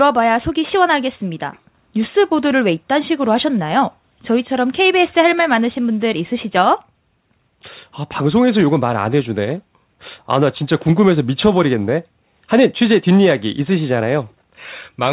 물어봐야 속이 시원하겠습니다. 뉴스 보도를 왜 이딴 식으로 하셨나요? 저희처럼 KBS 할 말 많으신 분들 있으시죠? 아, 방송에서 이거말안 해주네. 아, 나 진짜 궁금해서 미쳐버리겠네. 하는 취재 뒷이야기 있으시잖아요.